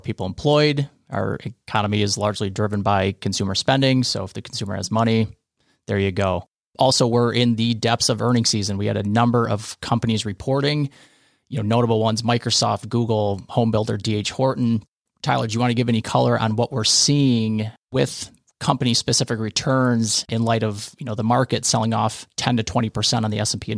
people employed. Our economy is largely driven by consumer spending. So if the consumer has money, there you go. Also, we're in the depths of earnings season. We had a number of companies reporting, you know, notable ones Microsoft, Google, Homebuilder, D.R. Horton. Tyler, do you want to give any color on what we're seeing with company specific returns in light of you know the market selling off 10 to 20 percent on the s&p and